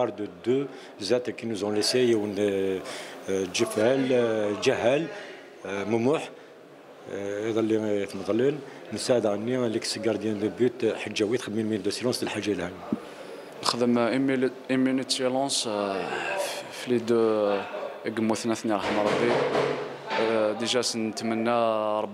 دو دو زات كي نو زون ليسي جفال جهل مموح آه، اللي مظلل نساعد عني ليكس غارديان دو بوت حجاوي تخدم ميل دو سيلونس الحاجه لها نخدم اون مينوت سيلونس في لي دو قموثنا ثنا رحم ربي آه، ديجا نتمنى ربي